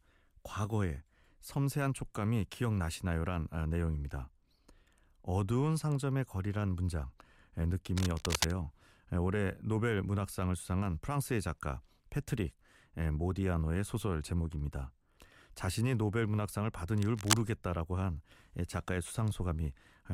과거에 섬세한 촉감이 기억나시나요란 아, 내용입니다. 어두운 상점의 거리란 문장 느낌이 어떠세요? 올해 노벨 문학상을 수상한 프랑스의 작가 패트릭 모디아노의 소설 제목입니다. 자신이 노벨 문학상을 받은 이유를 모르겠다라고 한 예, 작가의 수상 소감이 예,